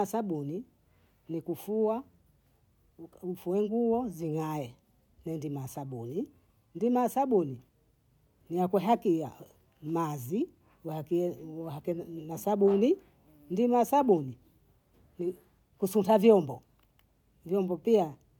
ya sabuni ni kufua. uka- ufue nguo zing'ae ndio ndima ya sabuni, Ndima ya sabuni ni ya kuhakia maazi yaki yaken na sabuni, ndima ya sabuni ni kusunta vyombo, vyombo pia